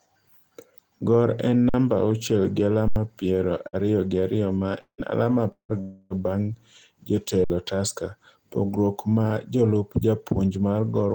Gor en namba auchiel gi alama ppiero ariyo gi ariyo ma alama bang' jotelo Tusker, pogruok ma jalup japuonj mar Gor